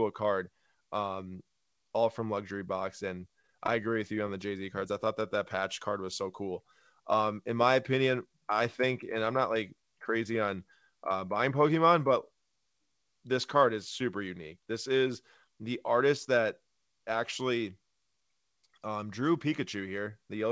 card. Um, all from luxury box. And I agree with you on the Jay Z cards. I thought that that patch card was so cool. Um, in my opinion, I think, and I'm not like crazy on uh, buying Pokemon, but this card is super unique. This is the artist that actually um, Drew Pikachu here, the Yellow